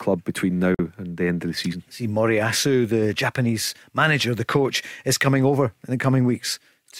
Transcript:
club between now and the end of the season. See, Moriyasu, the Japanese manager, the coach, is coming over in the coming weeks